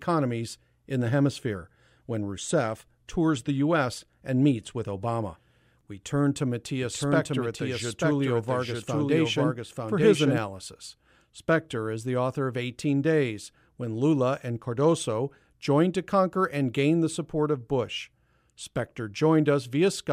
economies in the hemisphere when Rousseff tours the U.S. and meets with Obama. We turn to Matias Spektor at the Getulio Vargas Foundation for his analysis. Spektor is the author of 18 Days, when Lula and Cardoso joined to conquer and gain the support of Bush. Spektor joined us via Skype